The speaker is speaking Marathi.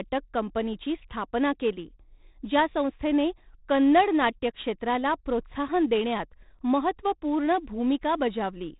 नाटक कंपनीची स्थापना केली, ज्या संस्थेने कन्नड नाट्य क्षेत्राला प्रोत्साहन देण्यात महत्त्वपूर्ण भूमिका बजावली.